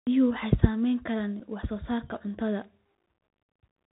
Biyuhu waxay saamayn karaan wax soo saarka cuntada.